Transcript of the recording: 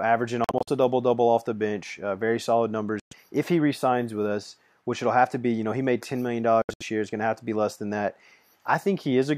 averaging almost a double double off the bench, uh, very solid numbers. If he resigns with us, which it'll have to be, you know, he made ten million dollars this year. It's going to have to be less than that. I think he is a